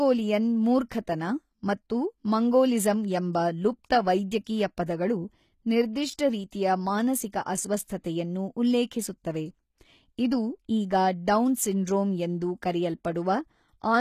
Mongolian ಮೂರ್ಖತನ ಮತ್ತು Mongolism ಎಂಬ ಲುಪ್ತ ವೈದ್ಯಕೀಯ ಪದಗಳು ನಿರ್ದಿಷ್ಟ ರೀತಿಯ ಮಾನಸಿಕ ಅಸ್ವಸ್ಥತೆಯನ್ನು ಉಲ್ಲೇಖಿಸುತ್ತವೆ, ಇದು ಈಗ ಡೌನ್ ಸಿಂಡ್ರೋಮ್ ಎಂದು ಕರೆಯಲ್ಪಡುವ